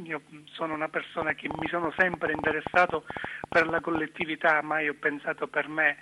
Io sono una persona che mi sono sempre interessato per la collettività, mai ho pensato per me,